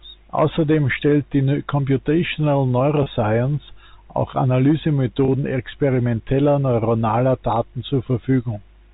Außerdem stellt die Computational Neuroscience auch Analysemethoden experimenteller neuronaler Daten zur Verfügung.